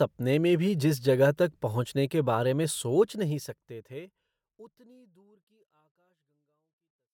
सपने में भी जिस जगह तक पहुँचने के बारे में सोच नहीं सकते थे उतनी दूर की आकाशगंगाओं की